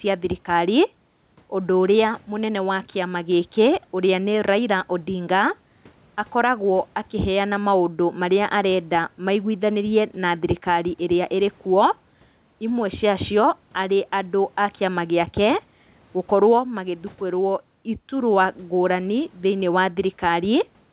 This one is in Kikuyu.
thirikari ũndũ ũrĩa mũnene wa kĩama gĩkĩ ũrĩa nĩ Raila Odinga akoragwo akĩheana maũndũ marĩa arenda maigwithanĩrie na thirikari ĩrĩa ĩrĩkuo imwe ciacio arĩ andũ akĩama gĩake gũkorwo magĩthukĩrwo iturwa ngũrani thĩiniĩ wa thirikari